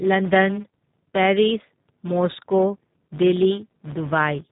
London, Paris, Moscow, Delhi, Dubai.